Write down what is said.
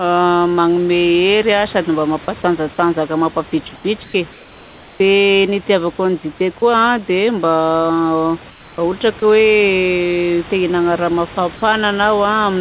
manome hery sady mba mampatanjatanjaka mampavitribitrika e. Dia ny hitiavako ny dite koa dia mba ohatra ka hoe te ihinana raha mafampàna ianao amin'ny